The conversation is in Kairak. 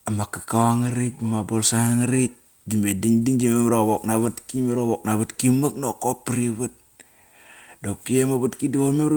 ama kakao angarakt, ma bolsa angarakt. Dime dandan memar iva qawok naa vatki, memar ive qok naa vatki mak nokop privat. Dap kliaet ama vatki di qoir memar